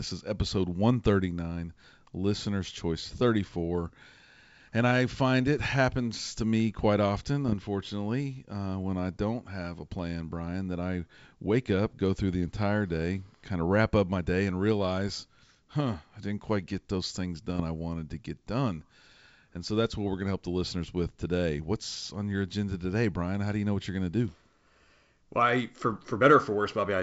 This is episode 139, Listener's Choice 34. And I find it happens to me quite often, unfortunately, uh, when I don't have a plan, Brian, that I wake up, go through the entire day, kind of wrap up my day, and realize, huh, I didn't quite get those things done I wanted to get done. And so that's what we're going to help the listeners with today. What's on your agenda today, Brian? How do you know what you're going to do? Well, I, for for better or for worse, Bobby, I